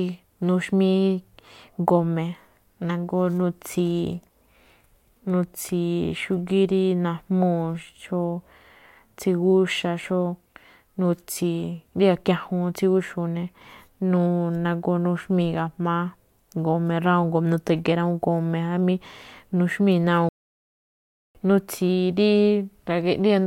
nuxmíí go̱me̱. Nagóo̱ nutsi̱i̱, nutsi̱i̱ xúgíí rí najmúu̱, xó tsigúxa̱, xó, nutsi̱i̱. Ríga̱ kiajuun tsi̱gúxu̱u̱ ne̱, nagoo nuxmíi̱ ga̱jma̱á go̱me̱ rawuun go̱me nu̱te̱ge̱e̱ rawuun go̱me̱, jamí nuxmíi̱ ná awúun Nutsi̱i̱ rí, rí i̱ndo̱ó